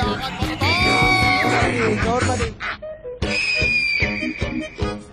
I